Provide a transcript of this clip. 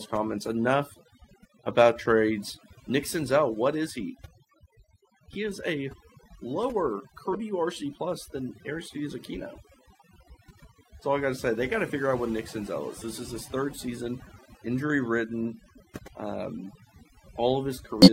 comments. Enough about trades. Nick Senzel, what is he? He is a lower career WRC plus than Aristides Aquino. That's all I got to say. They got to figure out what Nick Senzel is. This is his third season, injury ridden. Um, all of his career.